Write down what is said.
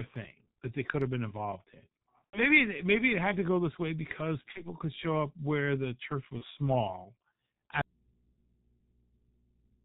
thing that they could have been involved in. maybe maybe it had to go this way because people could show up where the church was small and and